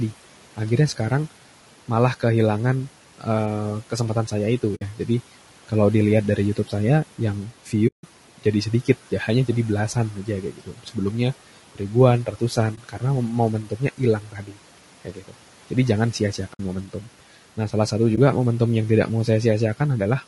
Akhirnya sekarang malah kehilangan uh, kesempatan saya itu ya. Jadi kalau dilihat dari YouTube saya yang view jadi sedikit, ya hanya jadi belasan aja kayak gitu. Sebelumnya ribuan, ratusan karena momentumnya hilang tadi kayak gitu. Jadi jangan sia-siakan momentum. Nah, salah satu juga momentum yang tidak mau saya sia-siakan adalah